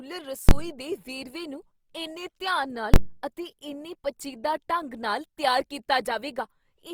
ਰਸੋਈ ਦੇ ਵੇਰਵੇ ਨੂੰ ਇੰਨੇ ਧਿਆਨ ਨਾਲ ਅਤੇ ਇੰਨੇ ਪੇਚੀਦਾ ਢੰਗ ਨਾਲ ਤਿਆਰ ਕੀਤਾ ਜਾਵੇਗਾ !